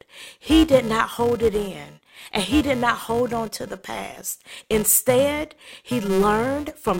He did not hold it in and he did not hold on to the past. Instead, he learned from